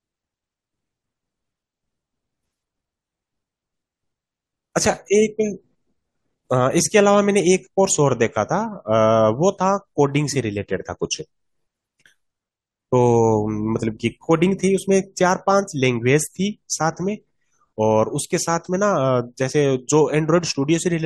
अच्छा एक अ, इसके अलावा मैंने एक कोर्स और देखा था अ, वो था कोडिंग से रिलेटेड था कुछ तो मतलब कि कोडिंग थी उसमें चार पांच लैंग्वेज थी साथ में और उसके साथ में ना अ, जैसे जो एंड्रॉयड स्टूडियो से